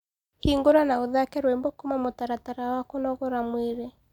hĩngura na ũthake rwĩmbo kũma mũtaratara wa kunogora mwiri